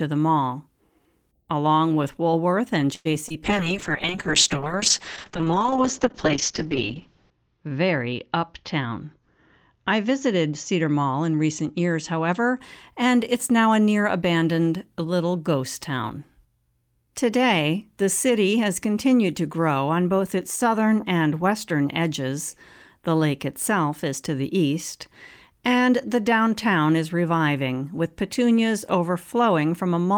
to the mall. Along with Woolworth and J.C. Penney for anchor stores, the mall was the place to be. Very uptown. I visited Cedar Mall in recent years, however, and it's now a near abandoned little ghost town. Today, the city has continued to grow on both its southern and western edges. The lake itself is to the east, and the downtown is reviving, with petunias overflowing from a